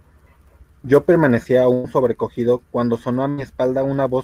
yo permanecía aún sobrecogido cuando sonó a mi espalda una voz